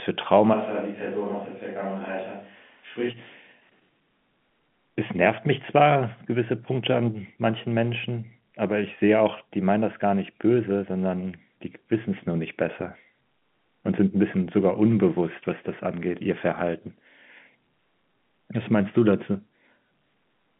für Traumata die Person aus der Vergangenheit hat. Sprich, es nervt mich zwar gewisse Punkte an manchen Menschen, aber ich sehe auch, die meinen das gar nicht böse, sondern die wissen es nur nicht besser und sind ein bisschen sogar unbewusst, was das angeht, ihr Verhalten. Was meinst du dazu?